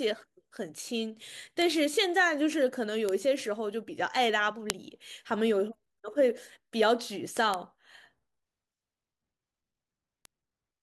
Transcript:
系很很亲，但是现在就是可能有一些时候就比较爱搭不理。他们有时候都会比较沮丧。